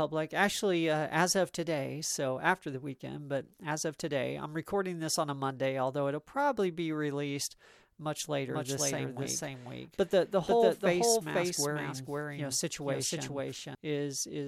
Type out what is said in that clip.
public. Actually, uh, as of today, so after the weekend, but as of today, I'm recording this on a Monday, although it'll probably be released much later this same week. But the, the whole face mask wearing you know situation is is